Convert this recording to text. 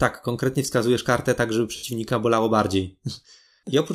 Tak, konkretnie wskazujesz kartę tak, żeby przeciwnika bolało bardziej. I oprócz